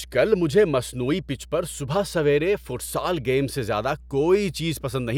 کل مجھے مصنوعی پچ پر صبح سویرے فوٹسال گیم سے زیادہ کوئی چیز پسند نہیں